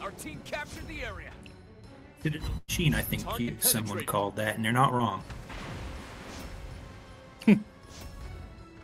our team captured the area citadel machine i think you, someone called that and they're not wrong